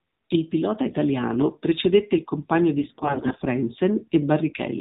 Il pilota italiano precedette il compagno di squadra Frentzen e Barrichello.